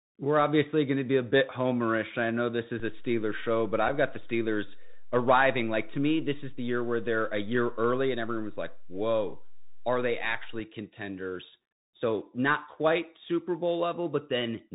We're obviously going to be a bit homerish. I know this is a Steelers show, but I've got the Steelers arriving. Like to me, this is the year where they're a year early, and everyone was like, "Whoa, are they actually contenders?" So not quite Super Bowl level, but then